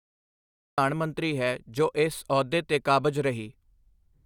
ਪ੍ਰਧਾਨ ਮੰਤਰੀ ਹੈ ਜੋ ਇਸ ਅਹੁਦੇ 'ਤੇ ਕਾਬਜ਼ ਰਹੀ।